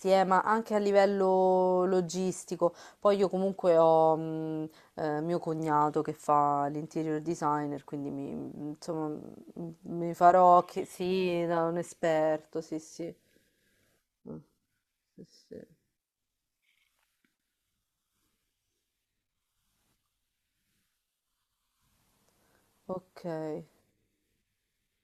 eh, ma anche a livello logistico. Poi io comunque ho mh, eh, mio cognato che fa l'interior designer, quindi mi- insomma, Mh, mi farò chie sì, da un esperto, sì, sì. Mh. Sì, sì. Okay,